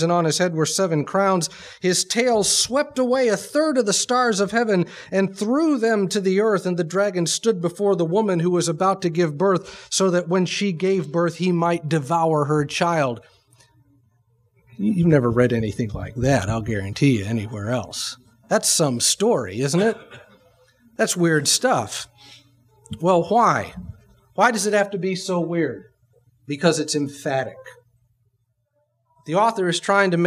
and on his head were seven crowns. His tail swept away a third of the stars of heaven and threw them to the earth. And the dragon stood before the woman who was about to give birth, so that when she gave birth, he might devour her child. You've never read anything like that, I'll guarantee you, anywhere else. That's some story, isn't it? That's weird stuff. Well, why? Why does it have to be so weird? Because it's emphatic. The author is trying to